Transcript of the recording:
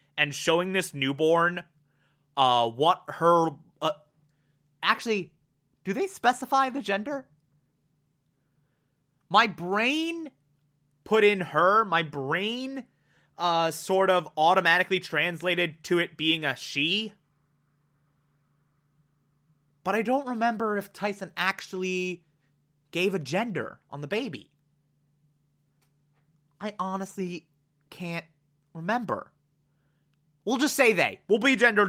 and showing this newborn uh, what her. Uh, actually, do they specify the gender? My brain put in her, my brain uh, sort of automatically translated to it being a she. But I don't remember if Tyson actually gave a gender on the baby. I honestly can't remember. We'll just say they. We'll be gender